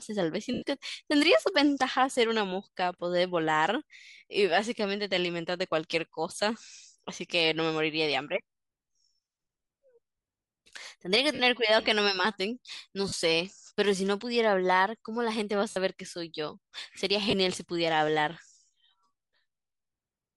sé, tal vez siento que tendría su ventaja ser una mosca, poder volar y básicamente te alimentas de cualquier cosa, así que no me moriría de hambre. Tendría que tener cuidado que no me maten, no sé, pero si no pudiera hablar, ¿cómo la gente va a saber que soy yo? Sería genial si pudiera hablar.